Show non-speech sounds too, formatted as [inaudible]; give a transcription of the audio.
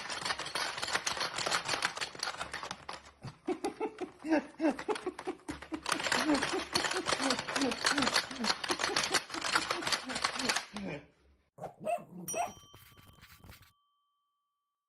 on. [laughs]